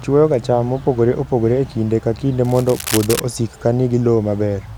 chwoyoga cham mopogore opogore e kinde ka kinde mondo puodho osik ka nigi lowo maber.